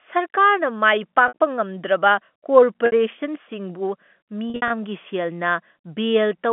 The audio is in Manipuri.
ꯁꯔꯀꯥꯔꯅ ꯃꯥꯏ ꯄꯥꯛꯄ ꯉꯝꯗ꯭ꯔꯕ ꯀꯣꯔꯄꯣꯔꯦꯁꯟꯁꯤꯡꯕꯨ ꯃꯤꯌꯥꯝꯒꯤ ꯁꯦꯜꯅ ꯕꯦꯜ